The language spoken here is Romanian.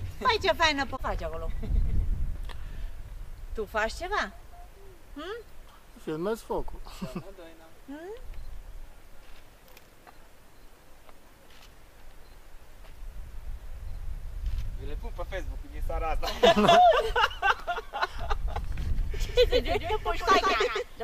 Mai păi, ce faină pe faci acolo. Tu faci ceva? Hm? Filmez focul. Hmm? le pun pe Facebook din seara asta. Ce să joci pe poștaica? Să